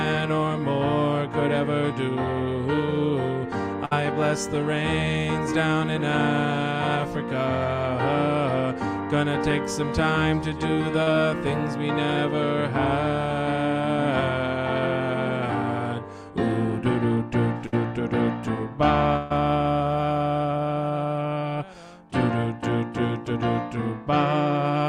men or more could ever do. I bless the rains down in Africa. Gonna take some time to do the things we never had. ba do do do do do do do ba